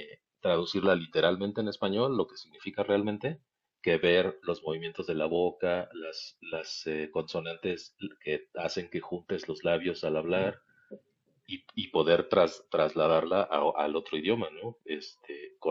traducirla literalmente en español, lo que significa realmente, que ver los movimientos de la boca, las, las eh, consonantes que hacen que juntes los labios al hablar y, y poder tras- trasladarla a- al otro idioma, ¿no? Este,